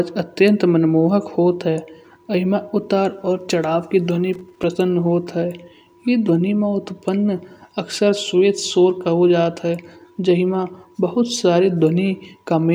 अत्यंत मनमोहक होत है। जा मा उतर और चढ़ाव की ध्वनि प्रसन्न होत है। यह ध्वनि मैं उत्पन्न अक्षर स्वेत सौर खी जात है। जेहिमा बहुत सारे ध्वनि का मेल